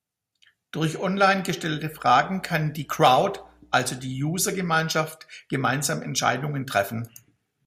Durch online gestellte Fragen kann die „crowd“, also die User-Gemeinschaft, gemeinsam Entscheidungen treffen.